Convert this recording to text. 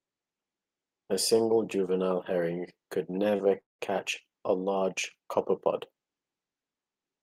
A single juvenile herring could never catch a large copepod.